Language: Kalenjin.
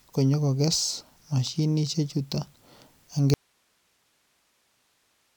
konyo koges mashinisiechuto angemin